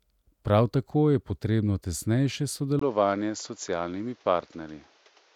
Prav tako je potrebno tesnejše sodelovanje s socialnimi partnerji.